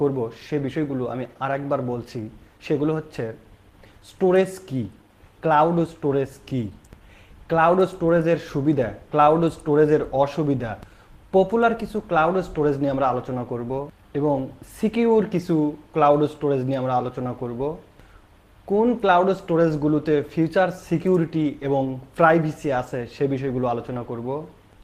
cloud স্টোরেজের সুবিধা cloud স্টোরেজের অসুবিধা পপুলার কিছু ক্লাউড স্টোরেজ নিয়ে আমরা আলোচনা করব এবং সিকিউর কিছু ক্লাউড স্টোরেজ নিয়ে আমরা আলোচনা করব কোন ক্লাউড স্টোরেজগুলোতে ফিউচার সিকিউরিটি এবং প্রাইভেসি আছে সে বিষয়গুলো আলোচনা করব